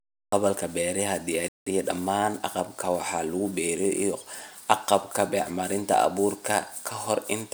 "Qalabka Beeraha Diyaari dhammaan agabka wax lagu beero iyo agabka (bacriminta, abuurka, iwm.) ka hor inta